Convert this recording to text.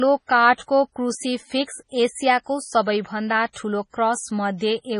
काठको क्रुसिफिक्स एसियाको सबैभन्दा ठुलो क्रसमध्ये